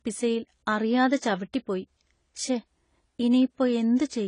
പിസയിൽ അറിയാതെ ചവിട്ടിപ്പോയി; ശേ, ഇനിയിപ്പോ എന്ത് ചെയ്യും?